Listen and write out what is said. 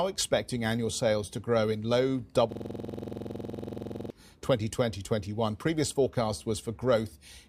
expecting annual sales to grow in low double 2020 21. Previous forecast was for growth